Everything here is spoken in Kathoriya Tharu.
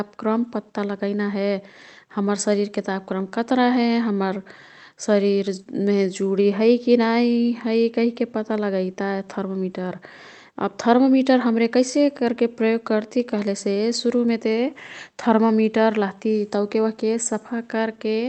पत्ता लगैना हे। हम्मर शरिरके तापक्रम कत्रा हे हम्मर शरीरमे जुडी है की नाई है कहिके पत्ता लगैता थर्ममिटर। अब थर्ममिटर हाम्रे कैसे कर्के प्रयोग कर्ती कह्लेसे सुरुमेते थर्ममिटर लहती तौके ओह्के सफा कर्के